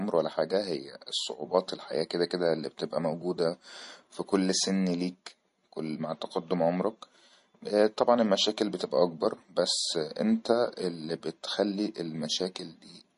ولا حاجة هي الصعوبات الحياة كدا كدا الي تكون موجودة في كل سن لك كلما تقدم عمرك طبعا المشاكل بتبئا أكبر بس أنت اللي بتخلي المشاكل دي